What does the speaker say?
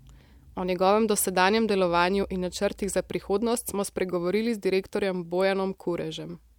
O njegovem dosedanjem delovanju in načrtih za prihodnost smo spregovorili z direktorjem Bojanom Kurežem.